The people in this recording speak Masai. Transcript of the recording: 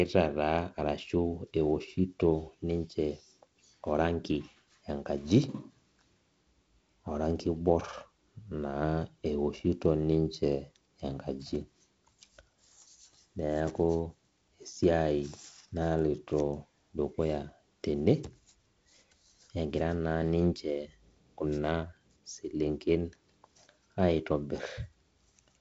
ewoshito ninche orangi enkaji orangi oibor na ewoshito ninche enkaji neaku esiai naloito dukuya tene egira na ninche kuna selenken aitobir